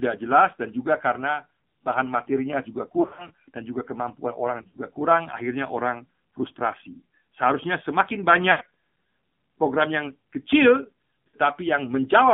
tidak jelas dan juga karena bahan materinya juga kurang dan juga kemampuan orang juga kurang, akhirnya orang frustrasi. Seharusnya semakin banyak program yang kecil tetapi yang menjawab